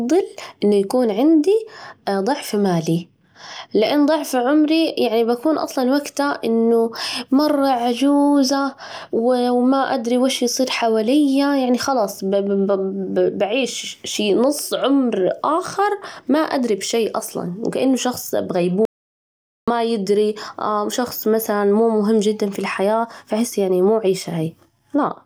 إنه يكون عندي ضعف مالي، لأن ضعف عمري يعني بكون أصلاً وجتها إنه مرة عجوزة وما أدري وش يصير حواليا، يعني خلاص بب بعيش شي نص عمر آخر، ما أدري بشيء أصلاً، وكأنه شخص بغيبوبة ما يدري، أو شخص مثلاً مو مهم جداً في الحياة، فأحس يعني مو عيشة هاي لا،